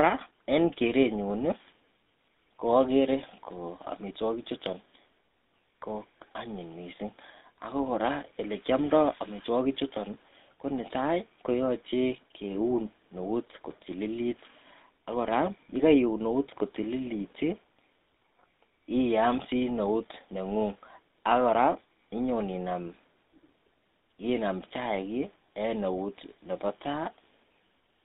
Koraa en kerenyun nii ko okere omitwokik chuton ko onyiny missing ako koraa olekiomdo omitwokik chuton ko netai koyoche kiun neut kotililit ak Koraa yekoiun eut kotililit tii iyamsi neut nengung ak Koraa inyon inam, inam chaik en eut nebo tai